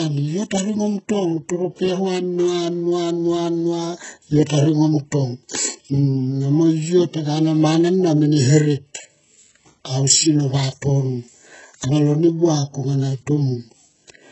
yo ta ringom tong tono anua anua yo ta ringom tong mo yo taga na mana nene herek ausi lo votono gua kona anga tomung